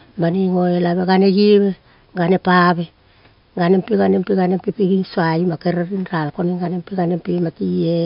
banoi ngoelave gane gieve, gane gieve, gane mpe, ganempe gane mpe ping ginsua ima. Kere rinral koneng ganempe gane mpe ima tie